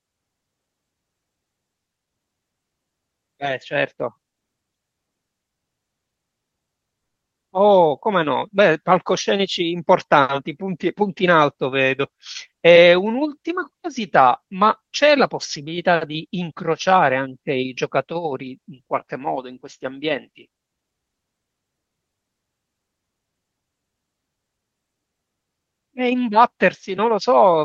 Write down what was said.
Beh, certo. Oh, come no? Beh, palcoscenici importanti, punti, punti in alto, vedo. E un'ultima curiosità, ma c'è la possibilità di incrociare anche i giocatori in qualche modo in questi ambienti? E imbattersi, non lo so,